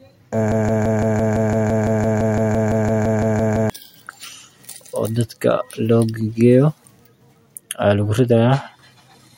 oo lagu ridi haayo